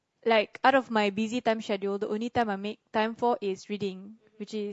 like out of my busy time schedule the only time I've made time for is reading which is